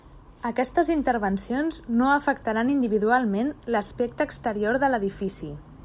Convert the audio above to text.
Aquestes intervencions, no afectaran individualment l'aspecte exterior de l'edifici.